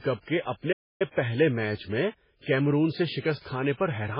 cup کے اپنے پہلے میچ میں کیمرون سے شکست کھانے پر حیران